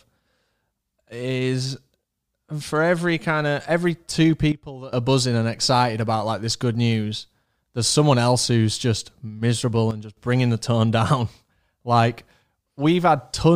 is for every kind of every two people that are buzzing and excited about like this good news, there's someone else who's just miserable and just bringing the tone down. like we've had